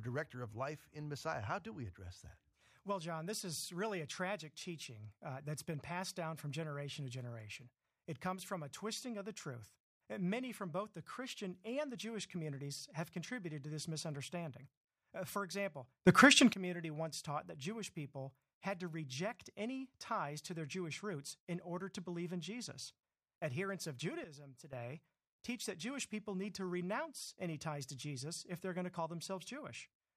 director of Life in Messiah. How do we address that? Well, John, this is really a tragic teaching uh, that's been passed down from generation to generation. It comes from a twisting of the truth. And many from both the Christian and the Jewish communities have contributed to this misunderstanding. Uh, for example, the Christian community once taught that Jewish people had to reject any ties to their Jewish roots in order to believe in Jesus. Adherents of Judaism today teach that Jewish people need to renounce any ties to Jesus if they're going to call themselves Jewish.